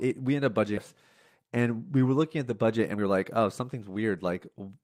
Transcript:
it, we end up budgeting gifts and we were looking at the budget and we were like, oh, something's weird. Like